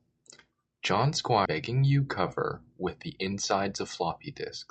John Squire "Begging You" cover with the insides of floppy disks.